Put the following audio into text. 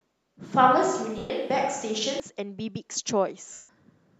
Farmers Union Bagstationz and Bibik's Choice